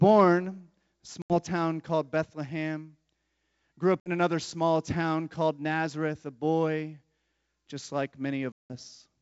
born, small town called Bethlehem, Grew up in another small town called Nazareth, a boy just like many of us.